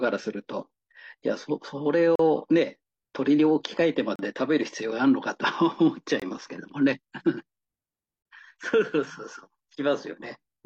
からすると、いや、そ、それをね、鳥に置き換えてまで食べる必要があるのかと 思っちゃいますけどもね。そうそうそうそう。しますよね。